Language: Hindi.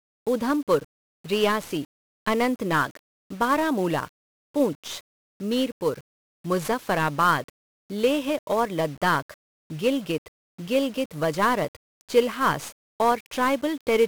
ऊधमपुर, रियासी, अनंतनाग, बारामूला, पुँछ, मीरपुर, मुज़फ़्फ़राबाद, लेह और लद्दाख़, गिलगित, गिलगित वजारत, चिल्हास और ट्राइबल